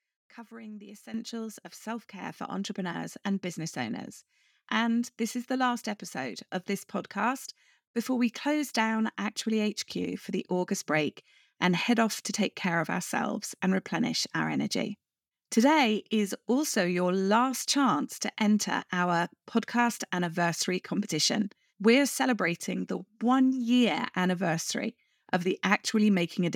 covering the essentials of self care for entrepreneurs and business owners. And this is the last episode of this podcast before we close down Actually HQ for the August break and head off to take care of ourselves and replenish our energy. Today is also your last chance to enter our podcast anniversary competition. We're celebrating the one year anniversary of the Actually Making a